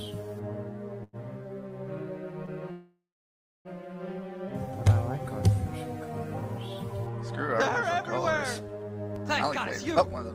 But I like artificial colors. Screw artificial colors. Thank God flavor. it's you! Oh, one of them's